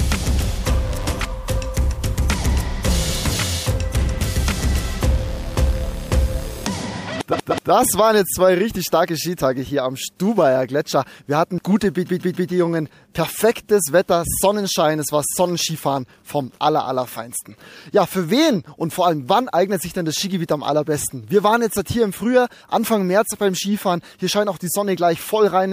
Das waren jetzt zwei richtig starke Skitage hier am Stubaier Gletscher. Wir hatten gute Bedingungen, perfektes Wetter, Sonnenschein. Es war Sonnenskifahren vom aller, allerfeinsten. Ja, für wen und vor allem wann eignet sich denn das Skigebiet am allerbesten? Wir waren jetzt halt hier im Frühjahr, Anfang März beim Skifahren. Hier scheint auch die Sonne gleich voll rein